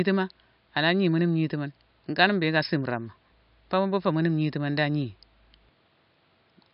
ngnitima, ala gnii mune ngniti mune; nkana mbhiiké a simramo. Foo mu beufo mune ngniti mune nda agni.